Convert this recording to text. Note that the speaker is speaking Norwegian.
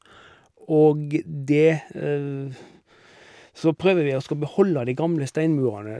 Og det så prøver vi og skal beholde de gamle steinmurene.